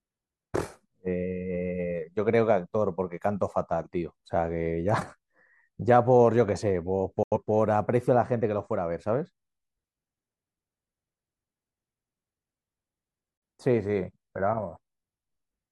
Eh, yo creo que actor, porque canto fatal, tío. O sea que ya. Ya por, yo qué sé, por, por, por aprecio a la gente que lo fuera a ver, ¿sabes? Sí, sí, pero vamos.